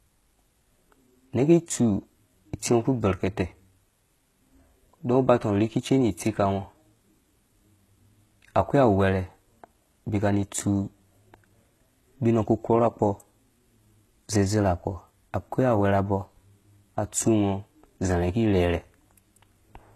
neke tsu tsi ngɔ ku berkate don ngo ba tɔng rikice ni tsikam ngɔ kwei awerhe bi kani tsu ubin ngɔ ku korha kpɔ zezerhawɔ akwai a werha abɔɔ atsu ngɔ zarhã ki rheirhe